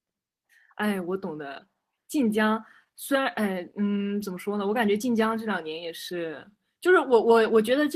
哎，我懂的。晋江虽然，哎，嗯，怎么说呢？我感觉晋江这两年也是，就是我我我觉得这